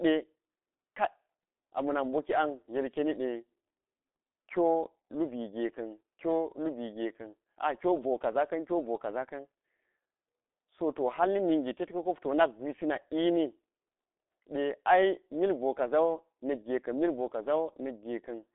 ka ama̱ na̱k boki an ilkeni de kiyo lubi geka̱n, kiwo lubi geka̱n, a kiwo bo ka̱ȝaka̱n kiwo bo ka̱ȝaka̱n. So to har nikninge tetka koptiwo na̱k gwisi na̱k ini ɗe milbo ka̱ȝa̱ wo na̱kgeka̱n milbo kaȝawo na̱kgeka̱n.